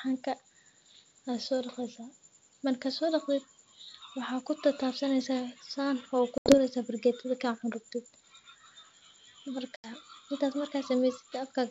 saxanka aa so daqeysaah, marka sodaqatid waxaa kutatabsaneysaah saxanka oo kududuweysaah fargetada marka cun rabtid markas sa mesatid afka